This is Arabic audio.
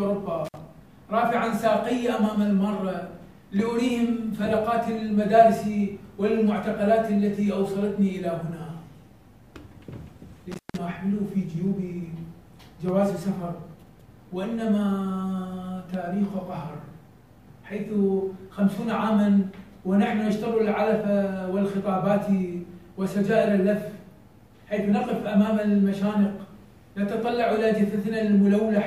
أوروبا رافعا ساقي أمام المرة لأريهم فلقات المدارس والمعتقلات التي أوصلتني إلى هنا ما أحمله في جيوبي جواز سفر وإنما تاريخ قهر حيث خمسون عاما ونحن نشتر العلف والخطابات وسجائر اللف حيث نقف أمام المشانق نتطلع إلى جثثنا الملولحة